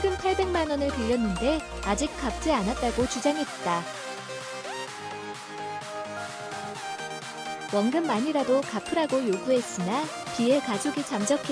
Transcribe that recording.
800만원을 빌렸는데 아직 갚지 않았다고 주장했다. 원금만이라도 갚으라고 요구했으나 뒤에 가족이 잠적했다.